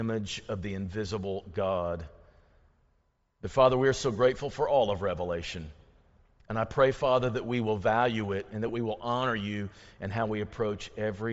image of the invisible God. But Father, we are so grateful for all of Revelation. And I pray, Father, that we will value it and that we will honor you and how we approach every